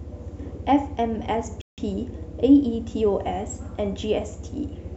F M S P A E T O S and G S T